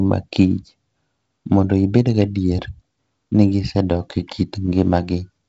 kich mondo ibed gadier ni gisedok e kit ngimagi